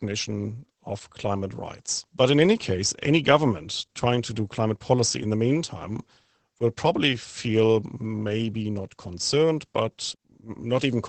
recognition of climate rights. But in any case, any government trying to do climate policy in the meantime will probably feel maybe not concerned, but not even